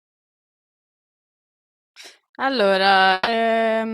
Allora, ehm,